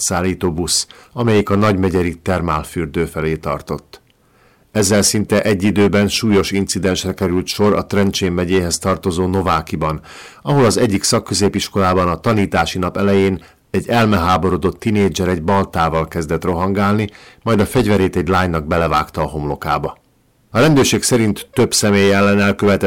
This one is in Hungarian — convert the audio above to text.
szállító busz, amelyik a nagymegyeri termálfürdő felé tartott. Ezzel szinte egy időben súlyos incidensre került sor a Trencsén megyéhez tartozó Novákiban, ahol az egyik szakközépiskolában a tanítási nap elején egy elmeháborodott tinédzser egy baltával kezdett rohangálni, majd a fegyverét egy lánynak belevágta a homlokába. A rendőrség szerint több személy ellen elkövetett,